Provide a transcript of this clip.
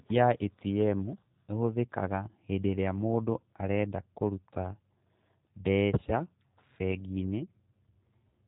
ya ĩtiemu ĩhũthĩkaga hĩndĩ ĩrĩa mũndũ arenda kũruta mbeca bengi-inĩ,